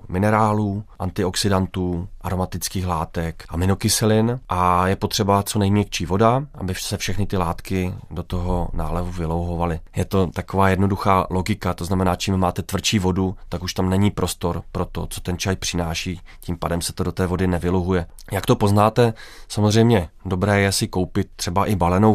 minerálů, antioxidantů, aromatických látek a aminokyselin a je potřeba co nejměkčí voda, aby se všechny ty látky do toho nálevu vylouhovaly. Je to taková jednoduchá logika, to znamená, čím máte tvrdší vodu, tak už tam není prostor pro to, co ten čaj přináší, tím pádem se to do té vody nevylouhuje. Jak to poznáte? Samozřejmě dobré je si koupit třeba i balenou